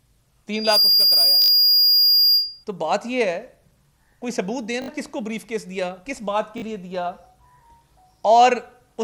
तीन लाख उसका किराया है तो बात यह है कोई सबूत देना किसको ब्रीफ केस दिया किस बात के लिए दिया और